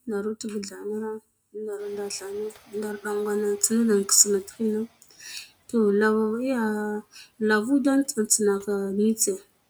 ndargu tikdhene ndir ndathan ndar dan gwana in tsine inkiskino toh lavi iyah har kru udare intsin tsinaka mitse